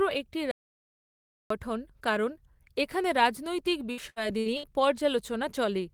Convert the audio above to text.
একটি সংগঠণ কারণ এখানে রাজনৈতিক বিষয়াদি নিয়ে পর্যালোচনা চলে।